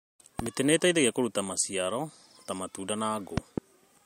Mĩtĩ ĩteithagia kũruta maciaro ta matunda na ngũ.